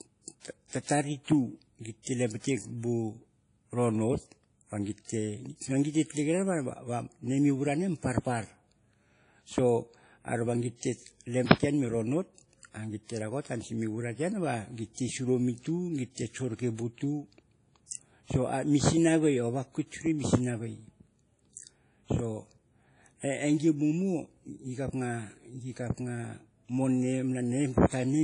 tetere tu. Gito be lamte bu rongut gi talikaran ini ura ne mi papar. so are be git sim mi ura di te suru mi tu. Git te kuruke mi tu ni sinavei yeo vakwit suru mi tu. Git te sinavei. e gi gi mumu gi kap no mon ne malan